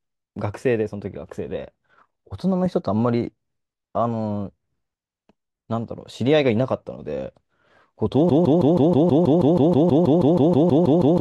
学生で、その時学生で、大人の人とあんまり、あの、なんだろう、知り合いがいなかったので、こうどうま